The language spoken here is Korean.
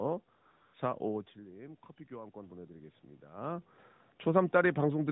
4557님 커피 교환권 보내드리겠습니다. 초3 딸이 방송